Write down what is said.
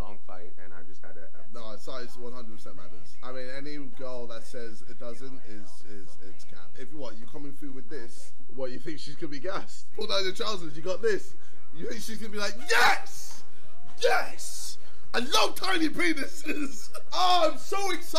long fight, and I just had to. No, size 100% matters. I mean, any girl that says it doesn't is is it's cap. If what you coming through with this, what you think she's gonna be gassed? Pull down your trousers. You got this. You think she's gonna be like, yes, yes. I love tiny penises. Oh